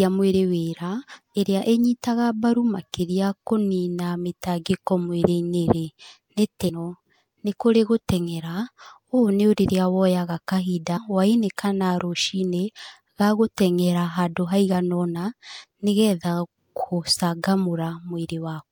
mwĩrĩ wĩra, ĩrĩa ĩnyitaga mbaru makĩria kũnina mĩtangĩko mwĩrĩ-inĩ rĩ nĩ ta ĩno; nĩ kũrĩ gũteng'era, ũũ nĩ rĩrĩa woyaga kahinda, hwainĩ kana rũciinĩ, ga gũteng'era handũ haigana ũna, nĩ getha kũcangamũra mwĩrĩ waku.